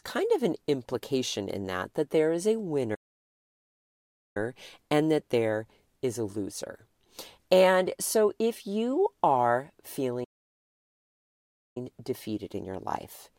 kind of an implication in that, that there is a winner and that there is a loser. And so if you are feeling defeated in your life,